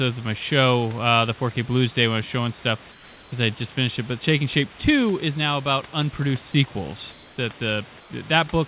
of my show, uh, the 4K Blues Day, when I was showing stuff because I just finished it. But Taking Shape 2 is now about unproduced sequels that the that book,